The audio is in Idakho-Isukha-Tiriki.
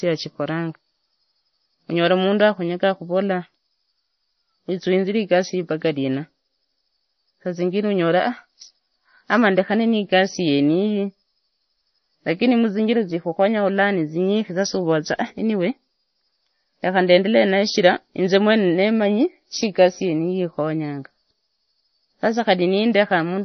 yeniyi yashikholanga angola mundu akhunyaga akhurolaa wiza winzire igasi yeniyi paka lina sazingine unyola uvovaa ama ndekhane nigasi yeniyi, lakini muzinziva zia alla zikhukhonyaa aiba nizinyiki uvola rekha ndendelee nigasi yendi rekha ndeendelee nayo nayo shichira manyio shi igasi yeniyi ikhonyanya, si kahri nindekha mundu